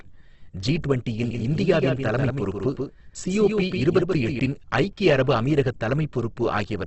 G டுவெண்ட்டியின் இந்தியாவின் தலைமைப் பொறுப்பு, சிஓபி இருபத்து எட்டின் ஐக்கிய அரபு அமீரகத் தலைமைப் பொறுப்பு ஆகியவற்றை